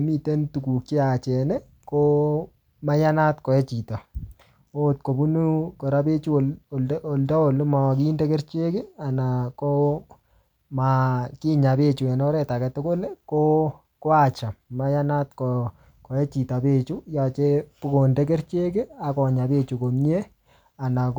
miten tuguk che yachen, ko maiyanat koee chito. Angot kobunu kora bechu olda-olda ole makinde kerichek, anan ko makinyaa bechuu en oret age tugul ko-ko acha. Mayanat koee chito beek chuu. Yache tikonde kerichek, akonyaa bechuu komyee. Anan